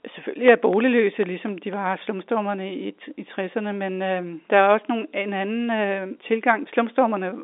selvfølgelig er boligløse, ligesom de var slumstormerne i, i 60'erne, men øh, der er også nogle, en anden øh, tilgang. Slumstormerne